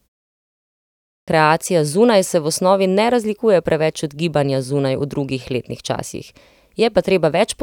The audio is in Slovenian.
rekreacija zunaj se v osnovi ne razlikuje preveč od gibanja zunaj v drugih letnih časih, je pa treba več